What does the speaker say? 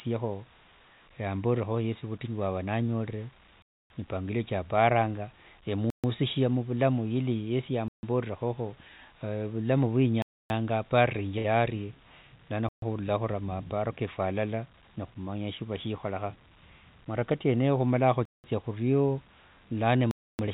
amboleleho yesi butinyu bwabananyorere, mipangoliyo kya aparanga, emuhusishia mubulamu ili yesi yambolelehoho bulamu bwe inyanga aparirenge arye lano hululao hula amaparo kefu alala nohumanya shiba shieholeha. Muhalakati yene eyo humalanga hutsia huryo lano emulehela